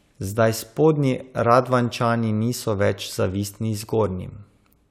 Zdaj spodnji Radvanjčani niso več zavistni zgornjim.